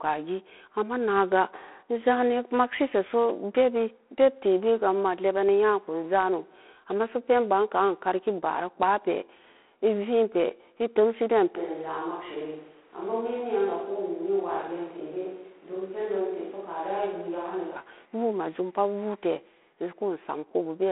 kagi amma naaga enzani makshi seso bebi beb tebega emalebani nya ikon zano amma so pen ba'an ka'an in karki bara kpaa pe evienpe etemshidenpe eza'an makshiri amma wemiyanga ko noni nwa geen tebe don pendon teso kadan iwu yaganiju woome zumpa woote ko ensom kobo been